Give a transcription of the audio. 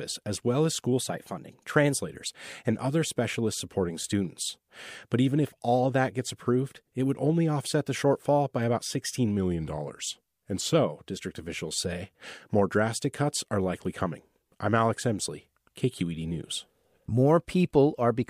as well as school site funding, translators, and other specialists supporting students. But even if all that gets approved, it would only offset the shortfall by about $16 million. And so, district officials say, more drastic cuts are likely coming. I'm Alex Emslie, KQED News. More people are